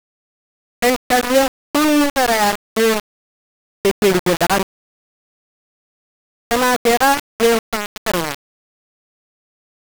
ken shar wen kpang, ye ke ta yani, te pere poshere ko lekan ti shige ke ma gei ka wen kwa ye ke ta ya ne